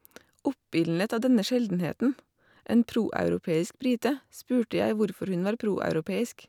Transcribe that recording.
Oppildnet av denne sjeldenheten - en proeuropeisk brite - spurte jeg hvorfor hun var proeuropeisk.